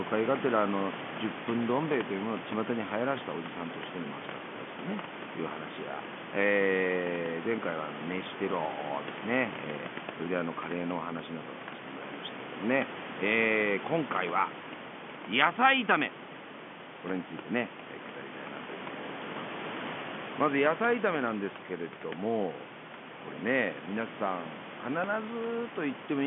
介がてら、あの、10分どん兵衛というものを巷に入らしたおじさんとしての牧田スポーツとね、いう話や、えー、前回はあの、飯テロですね。えー、それであの、カレーのお話などをさせてもらいましたけどもね、えー今回は野菜炒めこれについてね、えー、語りたいなというふうに思っておりますまず野菜炒めなんですけれどもこれね皆さん必ずと言ってもい